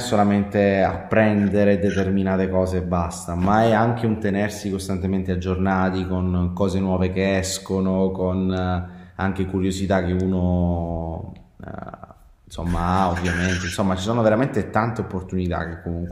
solamente apprendere determinate cose e basta, ma è anche un tenersi costantemente aggiornati con cose nuove che escono, con eh, anche curiosità che uno eh, insomma ovviamente, insomma ci sono veramente tante opportunità che comunque